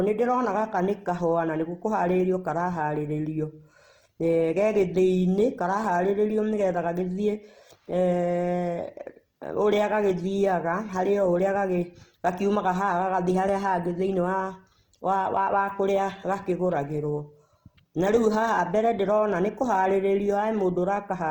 nĩ ndĩrona gaka nĩ kahũa na nĩkũharĩrĩrio karaharĩrĩrio eeh kegĩthĩinĩ karaharĩrĩrio nĩgetha gagĩthiĩ ũrĩa gagĩthiaga harĩ o ũrĩa gakiũmaga haha gagthiĩ harĩa hangĩ thĩinĩ wa wa wa kũrĩa gakĩgũragĩrwo na rĩũ haha mbere ndĩrona nĩkũharĩrĩrio he mũndũ